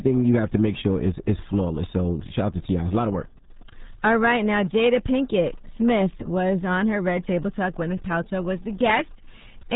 everything you have to make sure is is flawless. So shout out to Ti. It's a lot of work. All right, now Jada Pinkett Smith was on her Red Table Talk. Gwyneth Paltrow was the guest,